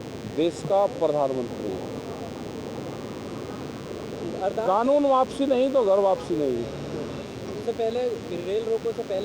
देश का प्रधानमंत्री है कानून वापसी नहीं तो घर वापसी नहीं से पहले रेल रोको से पहले